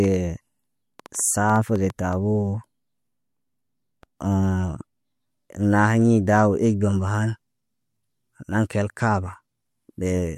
saafige tabuu. naa hiɲe dawa egal bahana. Naŋg kel kaaba, ɓee